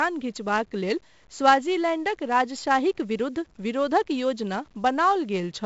ध्यान घिचबाक लेल स्वाज़ीलैंडक राजशाहीक विरूद्ध विरोधक योजना बनाओल गेल